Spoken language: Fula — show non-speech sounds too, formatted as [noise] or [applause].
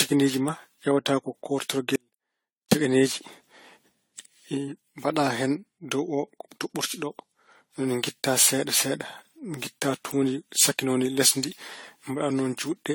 cegeneeji ma, ƴeewata ko kortorgel cegeneeji. [hesitation] mbaɗa hen, dow o, to ɓurti ɗo, ni woni ngitta seeɗa seeɗa. Ngitta tuundi takkinoondi lesdi ndi. Mbaɗa noon juuɗe ɗe